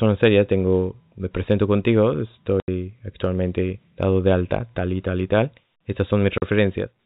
seria, tengo, me presento contigo, estoy actualmente dado de alta, tal y tal y tal. Estas son mis referencias.